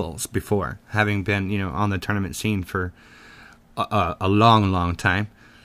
rules before, having been, you know, on the tournament scene for a, a long, long time.